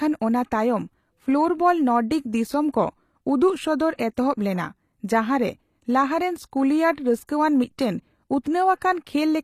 ᱚᱱᱟ ᱛᱟᱭᱚᱢ, floorball Nordic ᱫᱤᱥᱚᱢ ᱠᱚ ᱩᱫᱩᱜᱥᱚᱫᱚᱨ ᱮᱛᱚᱦᱚᱵ ᱞᱮᱱᱟ ᱡᱟᱦᱟᱸᱨᱮ ᱞᱟᱦᱟᱨᱮᱱ ᱥᱠᱩᱞᱤᱭᱟᱨᱰ ᱨᱟᱹᱥᱠᱟᱹᱣᱟᱱ ᱢᱤᱫᱴᱟᱝ ᱩᱛᱱᱟᱹᱣᱟᱠᱟᱱ ᱠᱷᱮᱞ